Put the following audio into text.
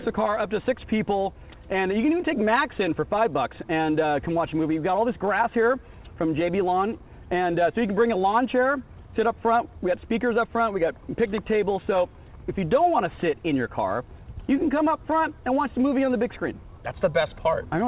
a car, up to six people, and you can even take Max in for five bucks and uh, come watch a movie. You've got all this grass here from JB Lawn, and uh, so you can bring a lawn chair sit up front. We got speakers up front. We got picnic tables. So if you don't want to sit in your car, you can come up front and watch the movie on the big screen. That's the best part. I know